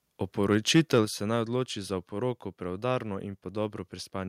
Oporočitelj se naj odloči za oporoko preudarno in po dobro prespani